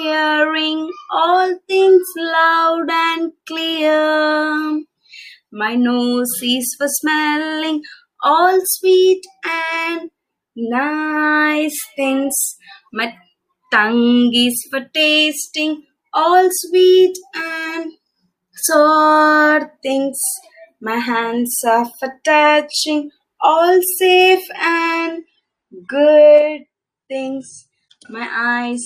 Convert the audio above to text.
hearing all things loud and clear. My nose is for smelling all sweet and nice things. My tongue is for tasting all sweet and sour things. My hands are for touching all safe and good things. My eyes